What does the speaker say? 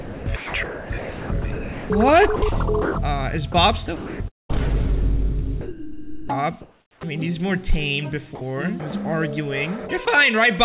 me in the future, it's not me. What? Uh, is Bob still here? Bob? I mean, he's more tame before. I was arguing. You're fine, right,